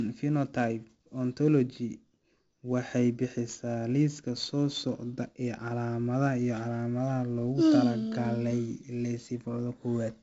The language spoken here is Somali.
Phenotype Ontology waxay bixisaa liiska soo socda ee calaamadaha iyo calaamadaha loogu talagalay Lissencephaly kowad.